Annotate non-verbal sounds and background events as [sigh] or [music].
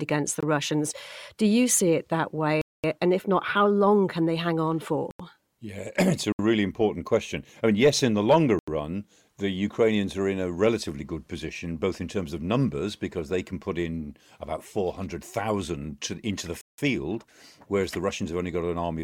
against the Russians. Do you see it that way? And if not, how long can they hang on for? Yeah, [clears throat] it's a really important question. I mean, yes, in the longer run, the Ukrainians are in a relatively good position, both in terms of numbers, because they can put in about 400,000 into the field, whereas the Russians have only got an army